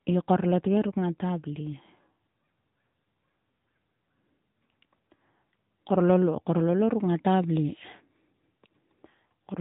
korloge ruk ngata vle korlolo korlolo ruk ngata vle.